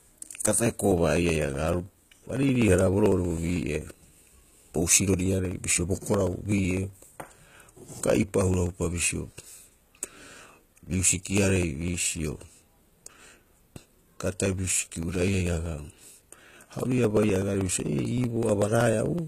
uka ata'e kobaa'iai agaa. A riirii- haraaboroo oo'ore bo bi'ee bo husiroriarei bisio bo korau bi'ee. Uka eipa hura'opa bisio biusikiarei iisio. Uka ata'e biusiki hura'iai agaa. Ha orii ii'aa a baiia agaarei bisio, ee iiboo abaraeaa ouu,